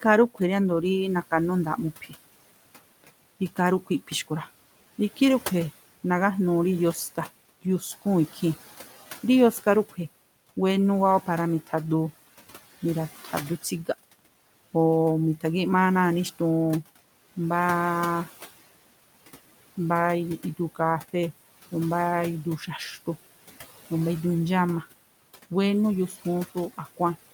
ikhaa rúꞌkhui̱ ríándo̱ rí na̱ka̱nú nda̱a̱ꞌ mu̱phi̱, ikhaa rúꞌkhui̱ iꞌphi̱ xkui̱ rá. Ikhí rúꞌkhui̱ nagájnuu rí yoska, yoskúu̱n ikhii̱n. Rí yoska ríꞌkhui̱, wénú wáá ú para mi̱tha̱du, mi̱ra̱tha̱du tsígaꞌ, o̱o̱o̱ mi̱tha̱gíꞌmáá náa̱ níxtuun mbááá, mbá iduu kafée̱, o̱ mbá iduu xaxtu, o̱ mbá iduu ndxáma. Wénú yoskúún tsú akuáán.